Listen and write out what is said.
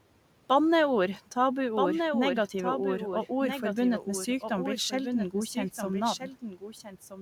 Banneord, tabuord, negative ord og ord forbundet med sykdom blir sjelden godkjent som navn.